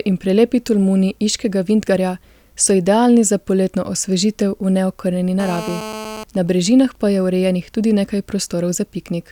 in prelepi tolmuni Iškega Vintgarja so idealni za poletno osvežitev v neokrnjeni naravi, na brežinah pa je urejenih tudi nekaj prostorov za piknik.